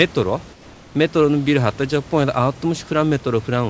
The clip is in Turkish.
metro. Metronun bir hatta Japonya'da 60 kuran metro falan